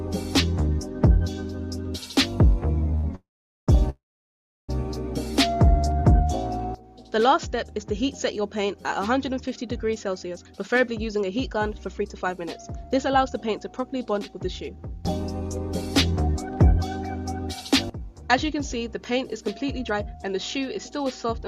The last step is to heat set your paint at 150 degrees Celsius, preferably using a heat gun for 3 to 5 minutes. This allows the paint to properly bond with the shoe. As you can see, the paint is completely dry and the shoe is still as soft